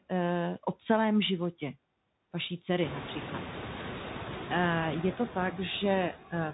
eh, o celém životě vaší dcery například. Eh, je to tak, že eh,